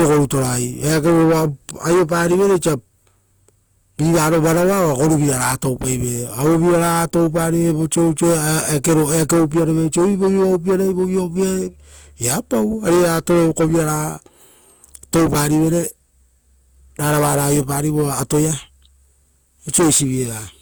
goruto ragai, eakero aioparivere osa vivaro varaua oa goruvira-raga toupaivere. Goruvira raga touparivere, viapauso oisioa ra eake upiaro vi oupaive, oisio i-voviova upiarai, ora voviova upiarai, viapau, vearovira raga touparivere vosa varao aioparivere vova atoia. Oisio eisi vi raga